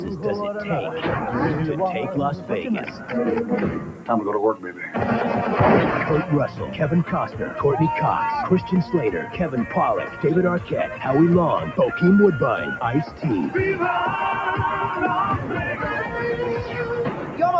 does it take to take Las Vegas? Time to go to work, baby. Kurt Russell, Kevin Costner, Courtney Cox, Christian Slater, Kevin Pollak, David Arquette, Howie Long, Bokeem Woodbine, Ice-T. You almost